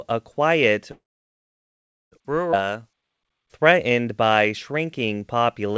a quiet rural area threatened by shrinking